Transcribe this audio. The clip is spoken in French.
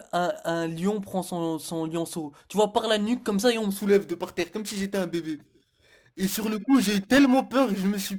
un, un lion prend son, son lionceau. Tu vois, par la nuque, comme ça, et on me soulève de par terre, comme si j'étais un bébé. Et sur le coup, j'ai eu tellement peur que je me suis